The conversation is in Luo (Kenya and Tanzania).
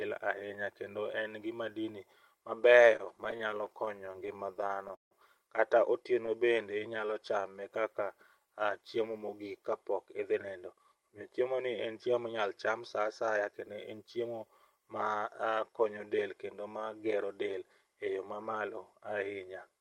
ahinya kendo en gi madini mabeyo manyalo konyo ngima dhano .Kata otieno bende inyao chame kaka chemo mogik kapok idhi nindo .Ominyo chiemo ni en chiemo minyal cham saa asaya kendo en chiemo makonyo del kendo magero del eyoo mamalo ahinya.